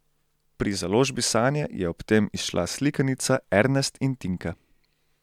Pri založbi Sanje je ob tem izšla slikanica Ernest in Tinka.